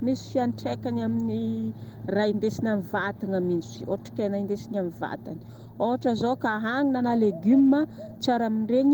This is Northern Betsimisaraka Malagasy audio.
misy fiantraikany amin'ny raha indesigna amin'ny vatagna mihitsy izy io, otrikaina indesigna amin'ny vatagna. Ohatra zao ka hanana na légumes, tsara amin'iregny,